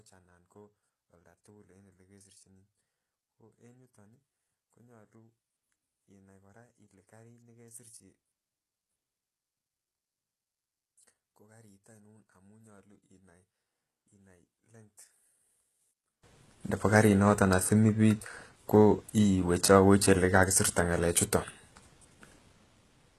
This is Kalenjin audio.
anan ko olda tukul en ole kesirchinii. En yuton konyolu inai koraa ile karit nekesirchi ko karit oinon amun nyolu inai inai length nebo karit noton asimopit ko iwechowech ole kakisirta ngalek chuton.